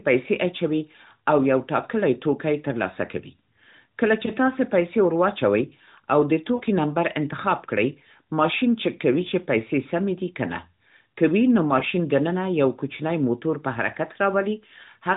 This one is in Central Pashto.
پیسې اچوي او یو ټاکلی توکی ترلاسه کوي. کله چې تاسې پیسې ورواچوئ او د توکي نمبر انتخاب کړئ، ماشین چک کوي چې پیسې سمې دي که نه. که وي، نو ماشین دننه یو کوچنی موتور په حرکت راولي،